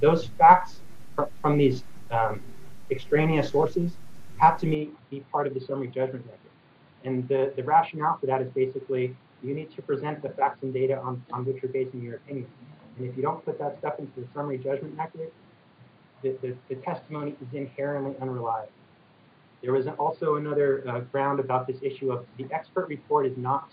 those facts from these um, extraneous sources have to be part of the summary judgment record. And the rationale for that is basically you need to present the facts and data on which you're basing your opinion. And if you don't put that stuff into the summary judgment record, the testimony is inherently unreliable. There was also another uh, ground about this issue of the expert report is not